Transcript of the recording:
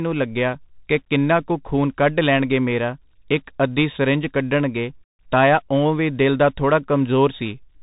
ਨੂੰ ਲੱਗਿਆ ਕਿ ਕਿੰਨਾ ਕੁ ਖੂਨ ਕੱਢ ਲੈਣਗੇ ਮੇਰਾ ਇੱਕ ਅੱਧੀ ਸਰਿੰਜ ਕੱਡਣਗੇ ਤਾਇਆ ਓਂ ਵੀ ਦਿਲ ਦਾ ਥੋੜਾ ਕਮਜ਼ੋਰ ਸੀ.